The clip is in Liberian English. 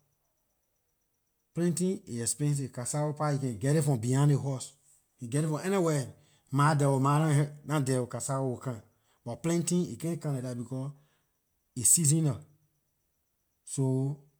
plantain aay expensive, cassava pah you can get it from behind ley house you geh it from anywhere, ma there oh ma nah there oh cassava will come buh plantain it can't come like that becor it seasonal so